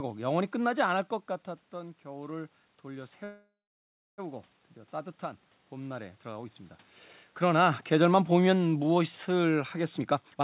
영원히 끝나지 않을 것 같았던 겨울을 돌려 세우고 드디어 따뜻한 봄날에 들어가고 있습니다. 그러나 계절만 보면 무엇을 하겠습니까?